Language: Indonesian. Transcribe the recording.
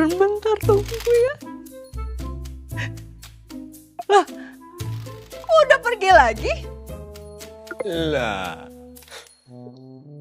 tunggu ya. Lah, kok udah pergi lagi? Lah,